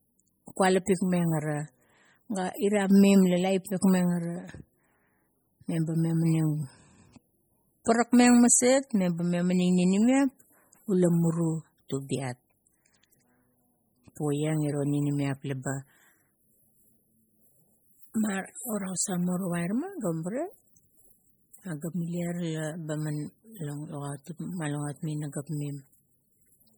kualapik meng ara, ga irap mim la laipuk meng ara. Meba memaning, parak meng maset, meba memaning ninimiap la muru, tubiat. Poiang iro ninimiap leba orausang morowa ira ma, ga ure, gagamilir la baman lenlugut tim nagap mim.